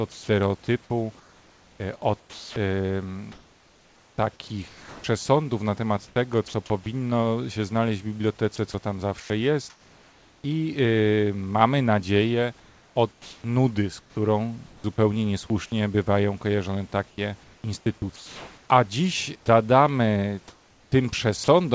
od stereotypu, e, od y, takich przesądów na temat tego, co powinno się znaleźć w bibliotece, co tam zawsze jest. I y, mamy nadzieję, że od nudy, z którą zupełnie niesłusznie bywają kojarzone takie instytucje. A dziś zadamy tym przesądom